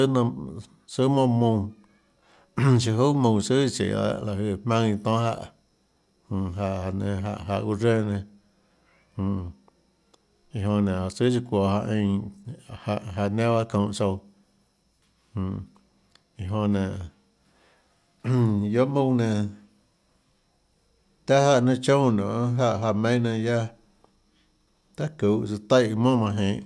choúnâ nonê jáhã jáhã meinhâ guiaâ tahà çuhå taíhã monà manã jinhå